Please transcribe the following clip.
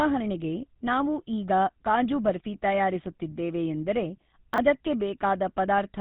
ಉದಾಹರಣೆಗೆ ನಾವು ಈಗ ಕಾಜು ಬರ್ಫ಼ಿ ತಯಾರಿಸುತ್ತಿದ್ದೇವೆ ಎಂದರೆ ಅದಕ್ಕೆ ಬೇಕಾದ ಪದಾರ್ಥ